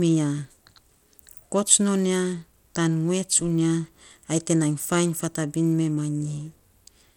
mi ya, kots non ya, tan ngue tsunia nai fainy fatabin me ma nyi.